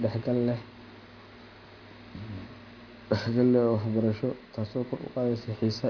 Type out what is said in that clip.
is-dhexgal leh oo waxbarasho, taasoo kor u qaadaysa xiisaha